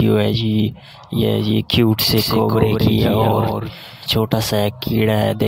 है जी ये ये क्यूट से कोबरे की है और छोटा सा एक कीड़ा है